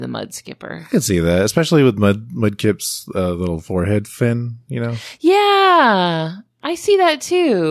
the mud skipper. I can see that, especially with mud mudkip's uh, little forehead fin. You know. Yeah, I see that too.